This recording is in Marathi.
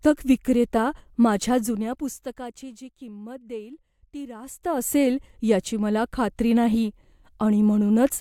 पुस्तकविक्रेता माझ्या जुन्या पुस्तकाची जी किंमत देईल ती रास्त असेल याची मला खात्री नाही आणि म्हणूनच